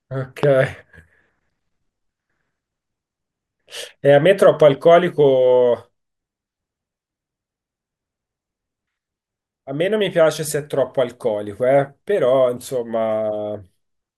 Ok. E a me troppo alcolico... A me non mi piace se è troppo alcolico, eh. Però, insomma...